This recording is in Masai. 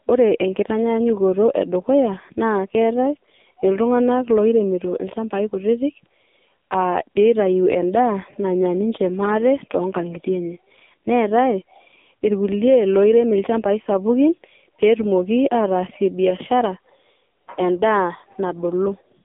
ore enkitanyaanyukoto edukuya naa keetae iltunganak loiremito ilchambai kutitik aa pitayu endaa ninche maate toonkangitie enye . neetae irkulie loirem ilchambai sapukin petumoki ataasie biashara endaa nabulu.